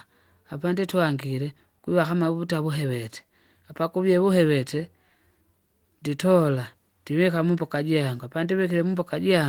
apanditwangire kwiva kama wuta wuhevele, apakuva vuhevete! nditola, ndivika mumboka jangu apandivikile mumboka